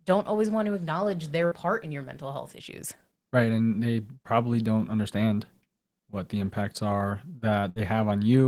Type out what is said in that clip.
don't always want to acknowledge their part in your mental health issues. Right, and they probably don't understand what the impacts are that they have on you